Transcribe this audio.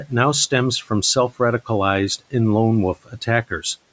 now stems from self radicalized and lone wolf attackers.